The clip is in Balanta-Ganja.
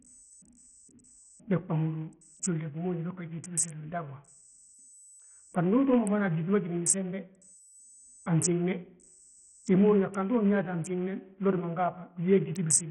Bégbà nhúri Júlde bigi ma húrin yaa bégbà gí gyíŧi bisir bindaŋ ma. Bari ndu utoo mo fana a gyíŧi ma gíni ngi sembe, a fnjiŋne, hi ma húrin yaa gantu unyaata a fnjíŋne glodi ma nga a bà, inyaa gyíŧi bisibi